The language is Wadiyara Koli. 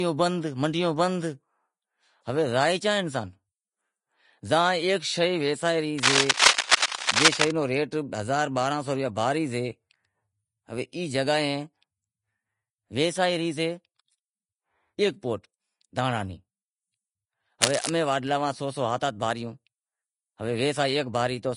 بند منڈیوں بند ہوے زائے چینڑ ساں، ہوے ایک شے ویسائے ری سے ای شے رو ریٹ ہزار باراں سو روپیا باری سے ہوے ای جگائیں ویسائی ریہ سیں، ہوے اماں وٹ سو سو ہات ہات باریوں ہوے ویسائے ایک باری تو